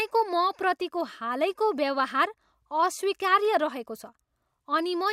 मप्रतिको हालैको व्यवहार अस्वीकार्य रहेको छ अनि म